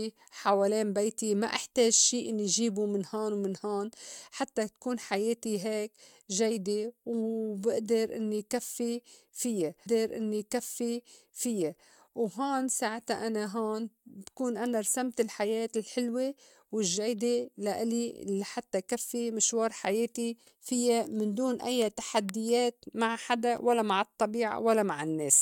حوالين بيتي ما احتاج شي إنّي جيبه من هون و من هون حتّى تكون حياتي هيك جيدة. وبقدر إنّي كفّي فيا وهون ساعتا أنا هون بكون أنا رسَمْت الحياة الحلوة والجّيدة لا إلي لحتّى كفّي مشوار حياتي فيّا من دون أيّا تحدّيات مع حدا ولا مع الطّبيعة ولا مع النّاس.